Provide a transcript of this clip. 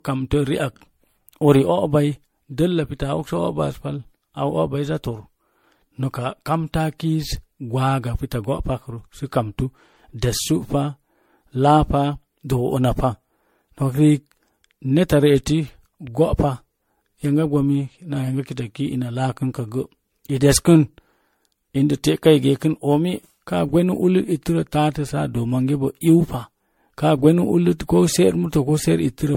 kamtə ri'ak uri o'bai dəlla pita aka zaa oks o'bai pal o'bai i záá to̱r no̱ka kamtàà kiiz ara pita go'pakrə des sú pa! Láápa do̱o̱ una pa. Ina laakənkə gə i deskən ində te'ka i gəəkən o̱o̱mi. Kaa gwenu ublut ittirə taatə sə a do̱o̱ bongə bo laaupa. Kaa gwenə ublut koo seer ittirə